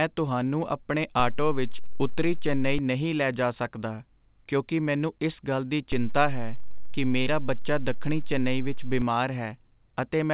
ਤੁਹਾਨੂੰ ਆਪਣੇ ਆਟੋ ਵਿੱਚ ਉੱਤਰੀ ਚੇਨੱਈ ਨਹੀਂ ਲੈ ਜਾ ਸਕਦਾ ਕਿਉਂਕਿ ਮੈਨੂੰ ਇਸ ਗੱਲ ਦੀ ਚਿੰਤਾ ਹੈ ਕੀ ਮੇਰਾ ਬੱਚਾ ਦੱਖਣੀ ਚੇਨਈ ਵਿੱਚ ਬਿਮਾਰ ਹੈ ਅਤੇ ਮੈਂ